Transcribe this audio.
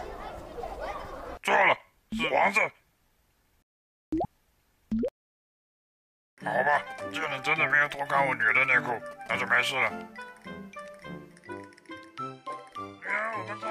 错了，是黄色。好吧，既然你真的没有偷看我女儿的内裤，那就没事了。